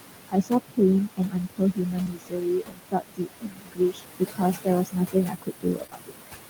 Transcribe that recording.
I saw pain and untold human misery and felt deep anguish because there was nothing I could do about it